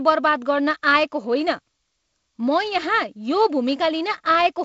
बर्बाद गर्न आएको होइन! म यहाँ यो भूमिका लिन आएको